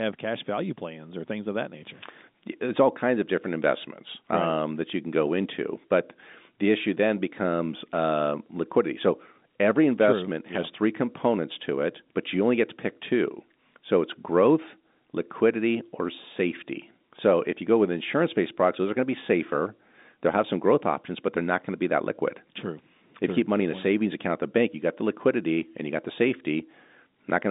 have cash value plans or things of that nature. It's all kinds of different investments right. um, that you can go into, but the issue then becomes uh, liquidity. So every investment True, yeah. has three components to it, but you only get to pick two. So it's growth, liquidity, or safety. So if you go with insurance based products, those are going to be safer. They'll have some growth options, but they're not going to be that liquid. True. If you keep money in a savings account at the bank, you got the liquidity and you got the safety, not going